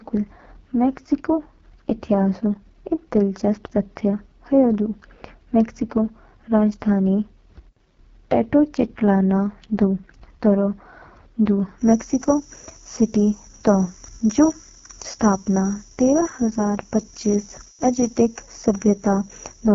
बिल्कुल। मेक्सिकोऊ इतिहासऊ इद दिलचस्प तथ्य ह्यू दू। मेक्सिकोऊ राजधानी टेनोच्टिटलान दू, तोरो दू मेक्सिको सिटी तो, दो स्थापना तेरह हजार पच्चीसऊ एज़्टेक सभ्यता